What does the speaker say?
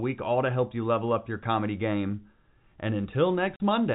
week, all to help you level up your comedy game. And until next Monday,